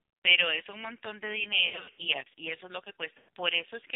Pero es un montón de dinero y, as- y eso es lo que cuesta. Por eso es que